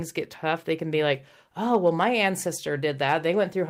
get tough, they can be like, "Oh, well my ancestor did that. They went through